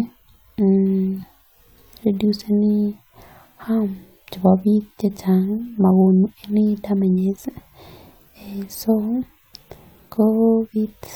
reduseni harm chebo bik chechang mokonu any damages so ko kit